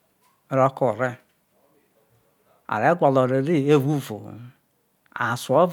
e̠ro̠ ko̠ ora are gwo̠lo̠ ore̠ rihi evao̠ uvo ho aso